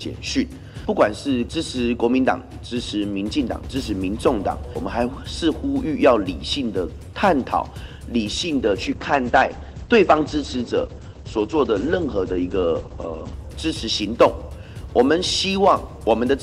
简讯，不管是支持国民党、支持民进党、支持民众党，我们还是呼吁要理性的探讨、理性的去看待对方支持者所做的任何的一个呃支持行动。我们希望我们的